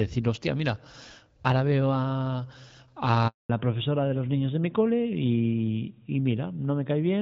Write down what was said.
decir, hostia, mira, ahora veo a a la profesora de los niños de mi cole y, mira, no me cae bien